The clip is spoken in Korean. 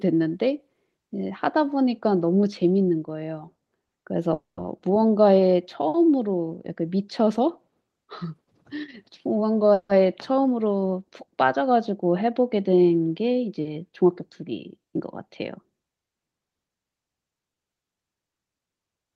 됐는데 이제 하다 보니까 너무 재밌는 거예요. 그래서 무언가에 처음으로 약간 미쳐서 무언가에 처음으로 푹 빠져가지고 해보게 된 게 이제 종합격 투기인 것 같아요.